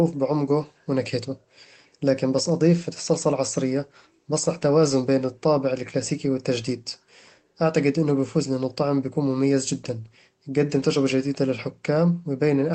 بعمقه ونكهته ، لكن بس أضيف الصلصة العصرية، بصنع توازن بين الطابع الكلاسيكي والتجديد أعتقد إنه بيفوز لأن الطعم بيكون مميز جدًا، يقدم تجربة جديدة للحكام، ويبين إني